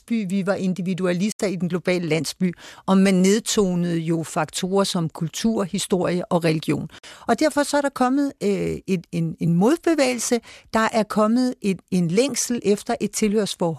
Vi var individualister i den globale landsby, og man nedtonede jo faktorer som kultur, historie og religion. Og derfor så er der kommet øh, et, en, en modbevægelse, der er kommet et, en længsel efter et tilhørsforhold.